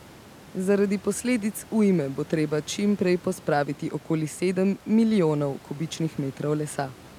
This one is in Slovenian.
Zaradi posledic ujme bo treba čim prej pospraviti okoli sedem milijonov kubičnih metrov lesa.